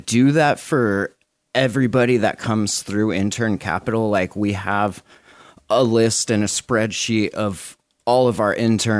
do that for everybody that comes through intern capital like we have a list and a spreadsheet of all of our interns